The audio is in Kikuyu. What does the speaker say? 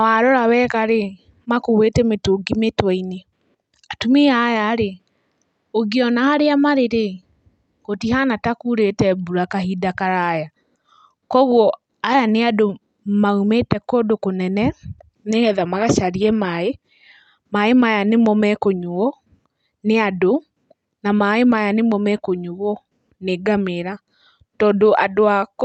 warora wega makuĩte mĩtũngi mĩtwe-inĩ. Atumia ayarĩ ũngĩona harĩa marĩ rĩ gũtihana ta kũrĩte mbura kahinda karaya. Koguo aya nĩ andũ maumĩte kũndũ kũnene, nĩgetha magacarie maaĩ. Maaĩ maya nĩmo mekũyuo nĩ andũ na maaĩ maya nĩmo mekũyuo nĩ ngamĩra. Tondũ andũ a